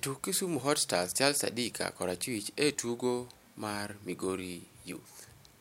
Jatuk Kisumu Hot Stars Charles Adika (korachwich) e tugo mar Migori Youth.